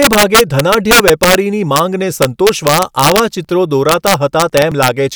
મોટેભાગે ધનાઢ્ય વેપારીની માંગને સંતોષવા આવા ચિત્રો દોરાતા હતા તેમ લાગે